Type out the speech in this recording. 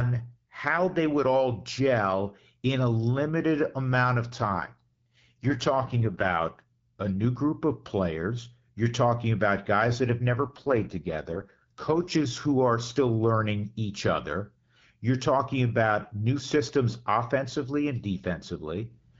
how they would all gel in a limited amount of time. You're talking about a new group of players. You're talking about guys that have never played together, coaches who are still learning each other. You're talking about new systems offensively and defensively,